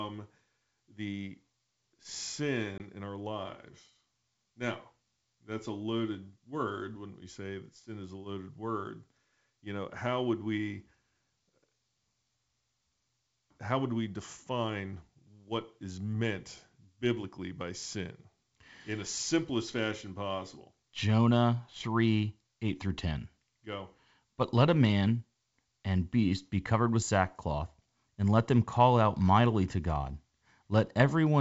the sin in our lives. Now, that's a loaded word when we say that sin is a loaded word. You know, how would we how would we define what is meant biblically by sin in the simplest fashion possible. Jonah 3 8 through 10. Go. But let a man and beast be covered with sackcloth, and let them call out mightily to God. Let everyone